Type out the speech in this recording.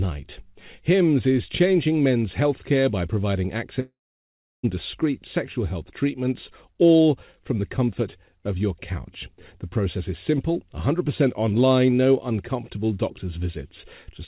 night. HIMS is changing men's healthcare by providing access and discreet sexual health treatments, all from the comfort of your couch. The process is simple 100% online, no uncomfortable doctor's visits. Just